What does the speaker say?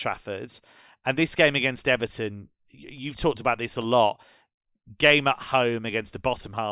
Trafford? And this game against Everton, you've talked about this a lot. Game at home against a bottom half